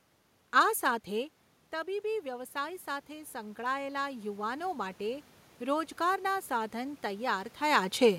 આ સાથે તબીબી વ્યવસાય સાથે સંકળાયેલા યુવાનો માટે રોજગારના સાધન તૈયાર થયા છે.